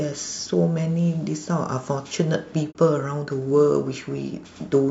there's so many this type of unfortunate people around the world which we don't